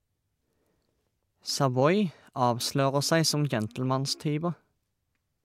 Savoy avslører seg som gentlemanstyver.